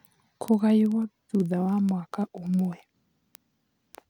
Kũgaywo - thutha wa mwaka ũmwe